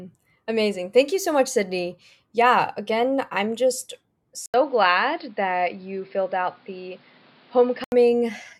Amazing. Thank you so much, Sydney. Yeah, again, I'm just so glad that you filled out the homecoming